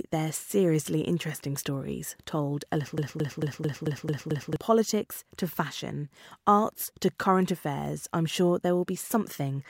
they're seriously interesting stories told a little politics to fashion, arts to current affairs, I'm sure there will be something